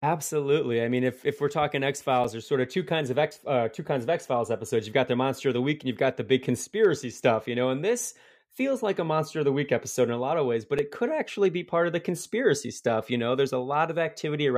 Absolutely. I mean, if, if we're talking X Files, there's sort of two kinds of X uh, two kinds of X Files episodes. You've got the Monster of the Week, and you've got the big conspiracy stuff. You know, and this feels like a Monster of the Week episode in a lot of ways, but it could actually be part of the conspiracy stuff. You know, there's a lot of activity